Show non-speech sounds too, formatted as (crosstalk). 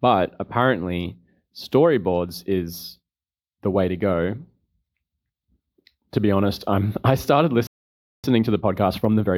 But apparently storyboards is the way to go. To be honest, I'm (laughs) I started listening to the podcast from the very